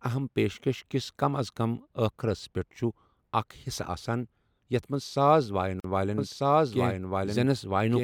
اَہم پیشكش كِس ،کم از کم ، ٲخرس پیٹھ چھٗ اَکھ حِصہٕ آسان ، یَتھ منٛز ساز واین وٲلِن كٖٗنِسٕیہ زنِس واینٗك